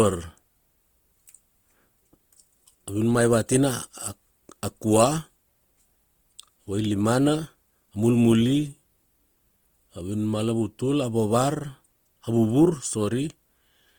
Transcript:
avinun maivatina, a kaua, vailimana, mulmuli, a vinun ma lauvutul a vavar, a vuvur sorry,